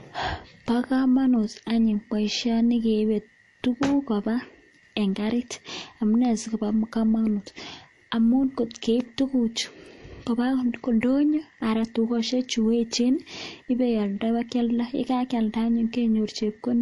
paakamanut any poishonii keibee tuguk kebaisheen kariit ,amun ngotkeib tuguu chuu pakealdaii sikenyoor rapisheek ako koraaa inyoruu brPISHEEK CHECHANG